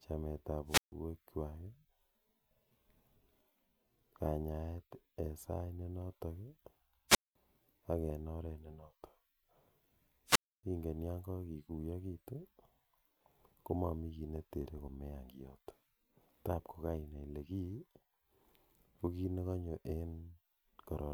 koleee mamii kii neterre ako taa ingeen ilee kii ko kanyoo eng